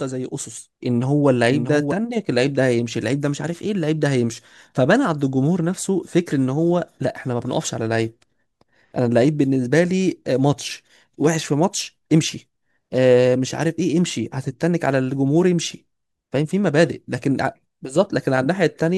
زي اسس ان هو اللعيب ده تنك اللعيب ده هيمشي اللعيب ده مش عارف ايه اللعيب ده هيمشي فبنى عند الجمهور نفسه فكر ان هو لا احنا ما بنقفش على لعيب انا اللعيب بالنسبه لي آه، ماتش وحش في ماتش امشي آه، مش عارف ايه امشي هتتنك على الجمهور امشي فاهم في مبادئ لكن ع- بالظبط لكن على الناحيه التانيه